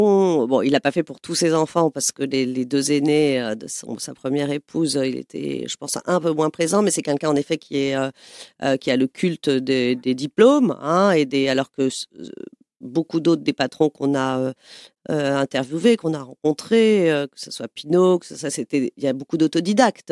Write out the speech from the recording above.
on, bon, il n'a pas fait pour tous ses enfants parce que les, deux aînés euh, de sa première épouse, euh, il était, je pense, un peu moins présent, mais c'est quelqu'un en effet qui, est, euh, qui a le culte des, diplômes, hein, et des, alors que beaucoup d'autres des patrons qu'on a euh, interviewé, qu'on a rencontré, euh, que ce soit Pinot, ça c'était, il y a beaucoup d'autodidactes